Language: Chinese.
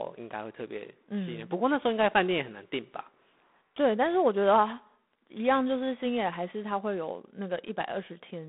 应该会特别吸引。不过那时候应该饭店也很难订吧？对，但是我觉得。一样就是星野，还是他会有那个一百二十天